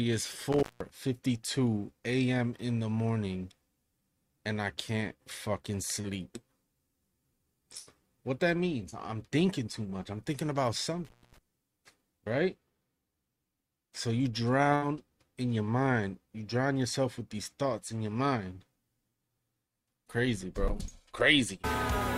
it's 4.52 a.m. in the morning and I can't fucking sleep. What that means, I'm thinking too much. I'm thinking about something, right? So you drown in your mind. You drown yourself with these thoughts in your mind. Crazy, bro. Crazy.